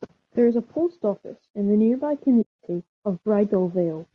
There is a post office in the nearby community of Bridal Veil.